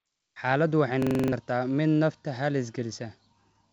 Xaaladdu waxay kartaa mid nafta halis gelisa.